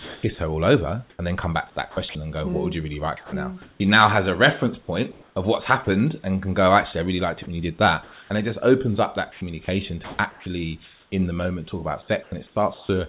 just kiss her all over and then come back to that question and go, mm. what would mm. you really like right now? Mm. She now has a reference point of what's happened and can go, actually, I really liked it when you did that. And it just opens up that communication to actually, in the moment, talk about sex. And it starts to